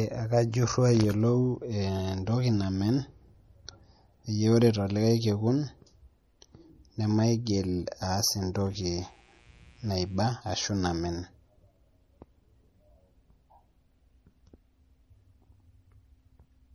akajurru ayiolou entoki namen pee ore telikai kekun nemaigil aas entoki naiba ashu namen.